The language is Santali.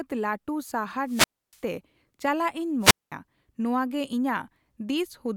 ᱞᱟᱹᱴᱩ ᱥᱟᱦᱟᱨ ᱛᱮ ᱪᱟᱞᱟᱜ ᱤᱧ ᱱᱚᱣᱟ ᱜᱮ ᱤᱧᱟᱹᱜ ᱫᱤᱥ